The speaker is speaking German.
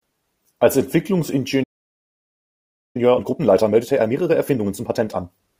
Als Entwicklungsingenieur und Gruppenleiter meldete er mehrere Erfindungen zum Patent an.